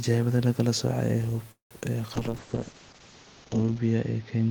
Tijaabada la kala soocay ee Hub ee qalabka Oppia ee Kenya